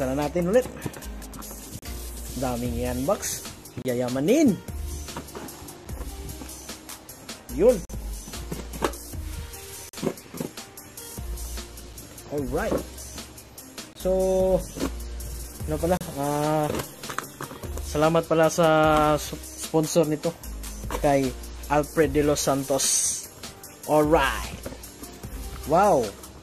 buksan na natin ulit daming i-unbox yayamanin yun alright so ano pala ah uh, salamat pala sa sponsor nito kay Alfred de los Santos alright wow